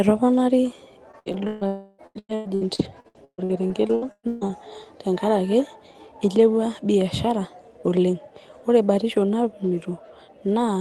Etoponari ildukai le agent torkerenket lang',naa tenkaraki ilepua biashara oleng'. Ore batisho natumito, naa